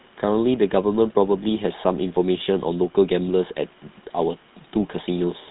currently the government probably has some information on local gamblers at our two casinos